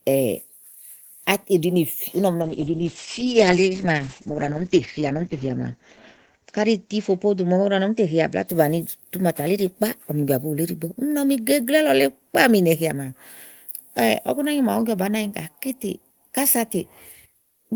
a ùɖì ni ì fi úni ɔmi nɔ ni ú ɖi ì fía elí maa màa bu ɖàa nɔ ni ɔmi ítè hea ni ɔmi ítè hea maa kaɖi ìti fò podù mòmàa bu ɖàa nɔ ni ɔmi ítè heà ɔ̀mì nì bìà tu bàni tu màtà li íɖi kpá ɔ̀mì nì bìà bu wùlì íɖigbo úni ɔmi gegle ílɔ̀ lèe kpá ɔmi ì nèe heà maa káèè ɔkúná nyia màawu ùú jɔ bàá nànyi gàké tè, kása tè